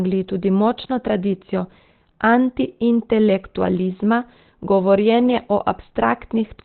Angliji tudi močno tradicijo antiintelektualizma, govorjenje o abstraktnih